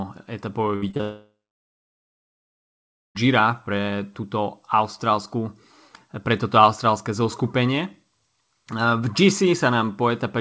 etapové víťazstvo Gira pre túto austrálsku pre toto austrálske zoskupenie. E, v GC sa nám po etape